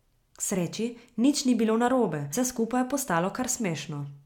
K sreči nič ni bilo narobe vse skupaj je postalo kar smešno.